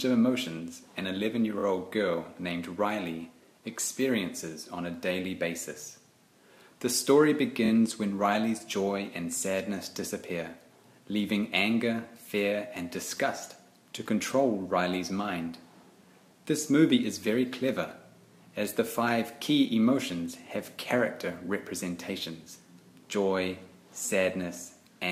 of emotions an 11 year old girl named Riley experiences on a daily basis. The story begins when Riley's joy and sadness disappear leaving anger, fear, and disgust to control Riley's mind. This movie is very clever, as the five key emotions have character representations joy, sadness,